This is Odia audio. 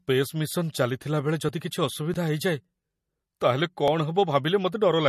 ସ୍ପେସ୍ ମିଶନ ଚାଲିଥିଲା ବେଳେ ଯଦି କିଛି ଅସୁବିଧା ହେଇଯାଏ, ତା'ହେଲେ କ'ଣ ହବ ଭାବିଲେ ମତେ ଡର